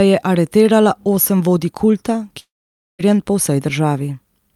je aretirala osem vodij kulta, ki razširjen po vsej državi.